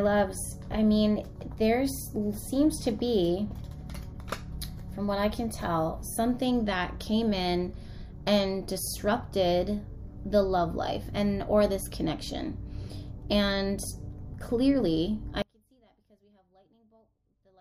loves, I mean, there seems to be, from what I can tell, something that came in and disrupted the love life and or this connection. And clearly. I